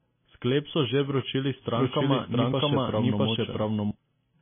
Sklep so že vročili strankama, ni pa še pravnomočen.